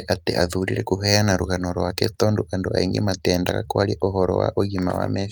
atĩ aathuurire kũheana rũgano rwake tondũ andũ aingĩ matiendaga kwarĩa ũhoro wa ũgima wa